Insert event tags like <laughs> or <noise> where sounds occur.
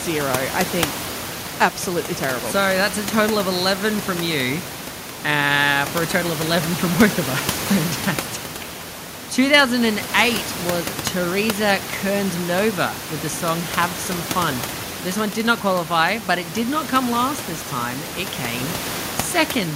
zero. I think absolutely terrible. So that's a total of 11 from you, uh, for a total of 11 from both of us. <laughs> Fantastic. 2008 was Teresa Kerndlova with the song Have Some Fun. This one did not qualify, but it did not come last this time. It came second